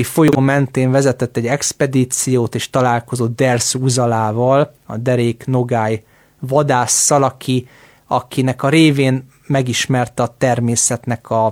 folyó mentén vezetett egy expedíciót és találkozott Dersz Uzalával, a Derék Nogály vadásszal, aki, akinek a révén megismerte a természetnek a